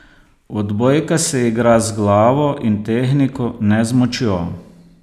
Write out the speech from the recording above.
Odbojka se igra z glavo in tehniko, ne z močjo.